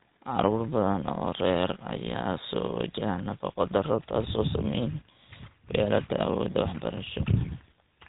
Carruur badan oo rer ayaa soo wajaha nafaqo darro, taasoo saameyn ku yeelata awooddooda waxbarasho.